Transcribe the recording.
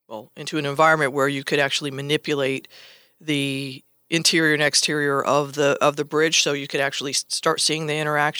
well into an environment where you could actually manipulate the interior and exterior of the of the bridge so you could actually start seeing the interaction